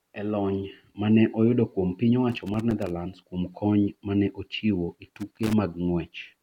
e lony mane oyudo kuom piny owacho mar Netherlands kuom kony ma ne ochiwo e tuke mag ng’wech.